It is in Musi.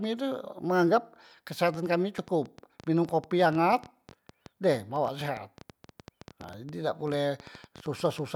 kami tu menganggap kesehatan kami cokop minom kopi angat dem awak tu sehat, ha jadi dak pule susah- susah